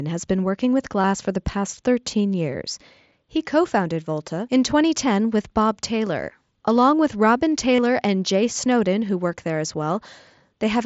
has been working with glass for the past 13 years. He co founded Volta in 2010 with Bob Taylor. Along with Robin Taylor and Jay Snowden, who work there as well, they have